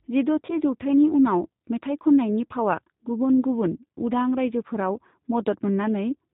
जिद'थि जौथायनि उनाव, मेथाइ खननायनि फावा गुबुन गुबुन उदां रायजोफोराव मदद मोननानै